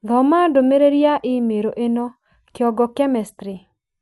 Thoma ndũmĩrĩri ya i-mīrū ĩno: kĩongo chemistry